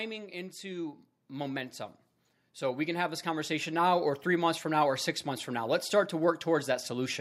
timing into momentum. So we can have this conversation now, or three months from now, or six months from now. Let's start to work towards that solution,